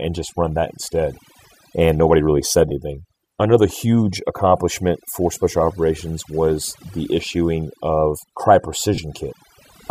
and just run that instead. And nobody really said anything. Another huge accomplishment for Special Operations was the issuing of Crye Precision Kit.